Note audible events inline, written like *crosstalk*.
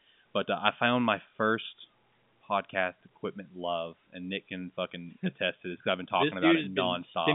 But uh, I found my first podcast equipment love, and Nick can fucking *laughs* attest to this because I've been talking this about dude has it been nonstop.